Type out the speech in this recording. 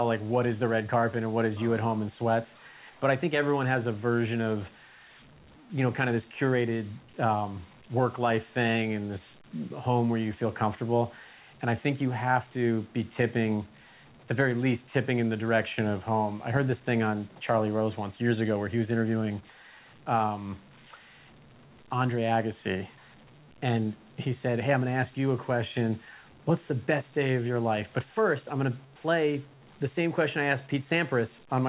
like what is the red carpet and what is you at home in sweats. But I think everyone has a version of you know kind of this curated um, work life thing and this home where you feel comfortable. And I think you have to be tipping the very least tipping in the direction of home. I heard this thing on Charlie Rose once years ago where he was interviewing um, Andre Agassi, and he said, "Hey, I'm going to ask you a question. What's the best day of your life? But first, I'm going to play the same question I asked Pete Sampras on my